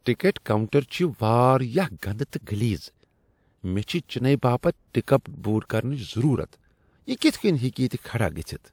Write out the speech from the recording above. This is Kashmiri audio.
ٹکٹ کاؤنٹر چھ واریاہ گندہ تہٕ غلیظ۔ مےٚ چھ چنئی باپتھ ٹکٹ بک کرنٕچ ضروٗرت، بہٕ کتھ کٔنۍ ہؠکہٕ ییٚتہ کھڑا گژھتھ؟